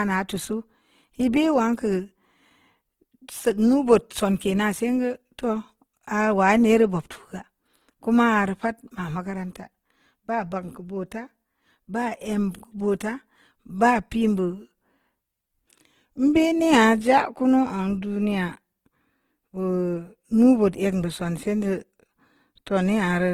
pana tu su mbe wam kə tsenu budson ke'nan sengə too awa ne’ re'u bob to ga koma har pa'at ma makaranta ba banku bo ta ba nmgə bota ba əm pum bu nbe ne’ aja kunu'un duniya o'o’ mi bud engə bu son se’ də tu ni harr